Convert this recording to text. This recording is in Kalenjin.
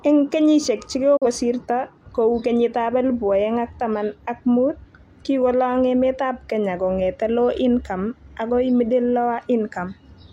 Eng kenyisiek chekokosirto kou kenyitab elebu oeng ak taman ak muut kikolong emetab Kenya kong'ete low income agoi middle-lower income